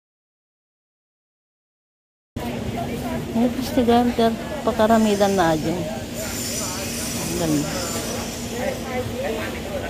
May pistigan ka pakaramidan na dyan. Ang ganda.